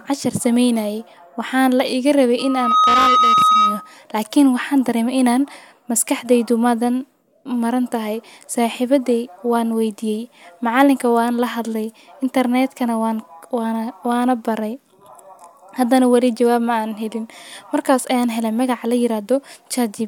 cashar sameynay. Waxaan la iga rabay in aan qoraal dheer samayo. Laakiin waxaan dareemo in aan maskaxday dumadan maran tahay. Saaxibaday waan weydiiyey. Macalinka waan la hadlay. Internet ka waan, waana, waana baray. Haddana wali jawaab ma aan helayn. Markaas ayaan helay magac la yiraahdo ChatGPT.